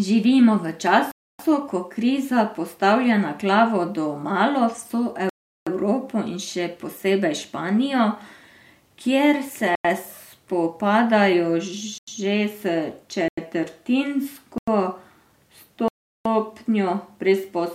Živimo v času, ko kriza postavlja na glavo domala vso Evropo in še posebej Španijo, kjer se spopadajo že s četrtinsko stopnjo